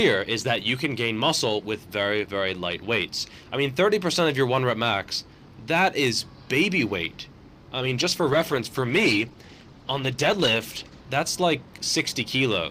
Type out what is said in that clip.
is that you can gain muscle with very, very light weights. I mean, 30% of your one rep max, that is baby weight. I mean, just for reference, for me, on the deadlift, that's like 60 kilos.